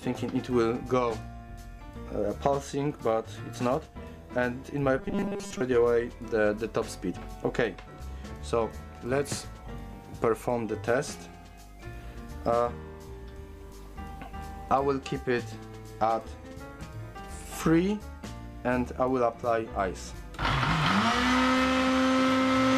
thinking it will go uh, pulsing, but it's not. And in my opinion, it's straight away the, the top speed. Okay, so let's perform the test. Uh, I will keep it at 3 and I will apply ice.